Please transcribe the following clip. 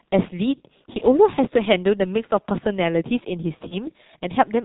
as lead he also has to handle the mix of personalities in his team and help them